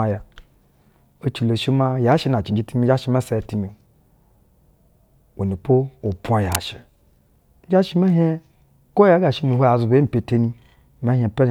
ma ya. Ecilo shɛ maa yaa shɛ na cɛnjɛ timi nzha shɛ ma sa ya-itimɛ. iwɛnɛpo upwan yaa shɛ nzha shɛ mɛ hieŋ kwo yaa ga shɛ ni-ihwɛ ya-azuba ee mpeteni, mɛ hieŋ epe